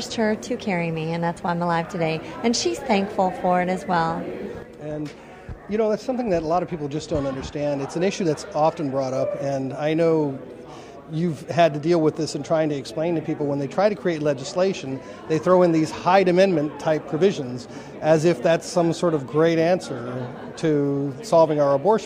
her to carry me, and that's why I'm alive today. And she's thankful for it as well. And you know, that's something that a lot of people just don't understand. It's an issue that's often brought up, and I know you've had to deal with this in trying to explain to people when they try to create legislation, they throw in these Hyde Amendment type provisions as if that's some sort of great answer to solving our abortion